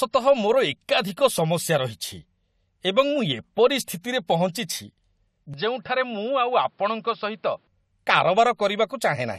ମୋର ଏକାଧିକ ସମସ୍ୟା ରହିଛି ଏବଂ ମୁଁ ଏପରି ସ୍ଥିତିରେ ପହଞ୍ଚିଛି ଯେଉଁଠାରେ ମୁଁ ଆଉ ଆପଣଙ୍କ ସହିତ କାରବାର କରିବାକୁ ଚାହେଁ